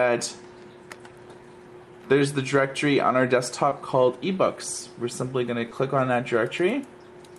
that there's the directory on our desktop called ebooks. We're simply going to click on that directory